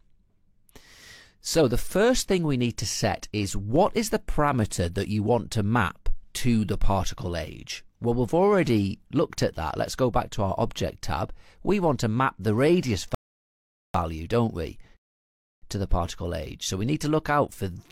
So the first thing we need to set is what is the parameter that you want to map to the particle age? Well, we've already looked at that. Let's go back to our object tab. We want to map the radius value, don't we, to the particle age. So we need to look out for